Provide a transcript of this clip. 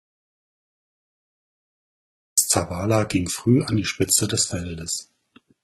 Zabala ging früh an die Spitze des Feldes.